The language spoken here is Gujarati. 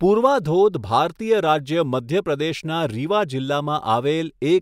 પૂર્વા ધોધ ભારતીય રાજ્ય મધ્ય પ્રદેશના રીવા જિલ્લામાં આવેલ